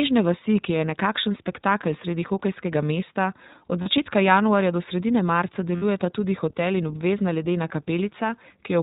snežne vasi, ki je nekakšen spektakel sredi hokejskega mesta, od začetka januarja do sredine marca delujeta tudi hotel in obvezna ledena kapelica, ki jo